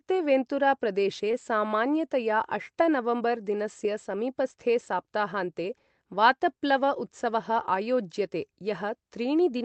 Fuerteventura प्रदेशे सामान्यतया अष्ट नवम्बर् दिनस्य समीपस्थे सप्ताहान्ते वातप्लव उत्सवः आयोज्यते, यः त्रीणि